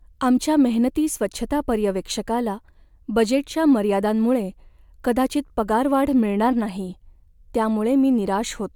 आमच्या मेहनती स्वच्छता पर्यवेक्षकाला बजेटच्या मर्यादांमुळे कदाचित पगारवाढ मिळणार नाही, त्यामुळे मी निराश होतो.